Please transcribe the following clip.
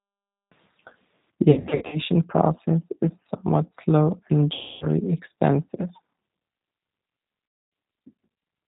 The application process is somewhat slow and generally expensive.